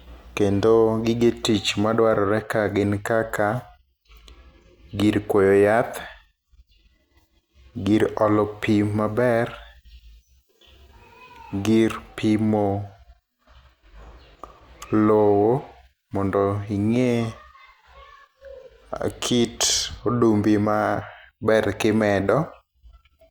Kendo gige tich madwarore ka gin kaka gir kwo yath , gir olo pii maber, gir pimo lowo mondo ing'e kit odumbe ma ber kimedo